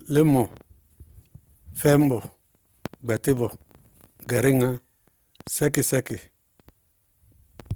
Lɩmɔ, fɛñbɔ, gbɛtɩbɔ, gɛrɩŋá, sɛkɩ-sɛkɩ.